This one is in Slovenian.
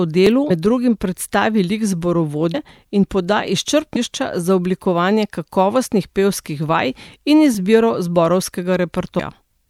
v delu med drugim predstavi lik zborovodje in poda izčrpna izhodišča za oblikovanje kakovostnih pevskih vaj in izbiro zborovskega repertoarja.